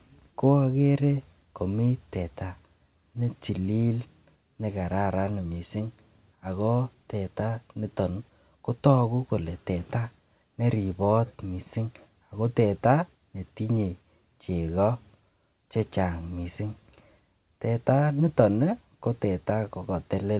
ko agere komi teta netilil nekaran mising ago teta initon kotagu kole teta ne ribot mising ago teta netinye chego che chang mising. Teta niton kokatel